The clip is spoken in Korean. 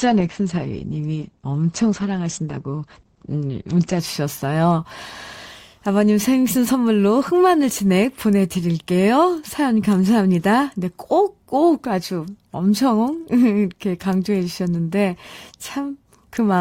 울산의 큰사위님이 엄청 사랑하신다고 음, 문자 주셨어요. 아버님 생신 선물로 흑마늘 진액 보내드릴게요. 사연 감사합니다. 근데 네, 꼭, 꼭 아주 엄청 이렇게 강조해 주셨는데, 참 그